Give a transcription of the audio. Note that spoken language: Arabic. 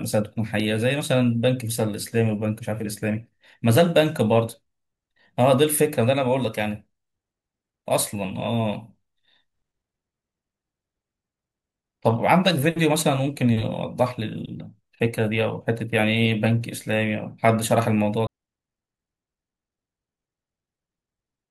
مثلا تكون حقيقة زي مثلا بنك مثلا الإسلامي وبنك مش عارف الإسلامي ما زال بنك برضه أه دي الفكرة ده أنا بقول لك يعني أصلا أه طب عندك فيديو مثلا ممكن يوضح لي الفكرة دي أو حتة يعني إيه بنك إسلامي أو حد شرح الموضوع